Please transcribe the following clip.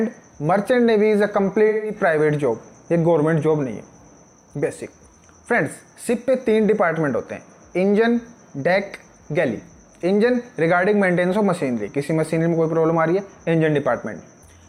merchant navy is a completely private job ये government job नहीं है बेसिक फ्रेंड्स सिप पे तीन डिपार्टमेंट होते हैं engine deck galley engine regarding maintenance of machinery किसी मशीनरी में कोई प्रॉब्लम आ रही है इंजन डिपार्टमेंट